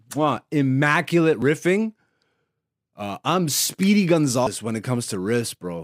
immaculate riffing. Uh, I'm Speedy Gonzalez when it comes to riffs, bro.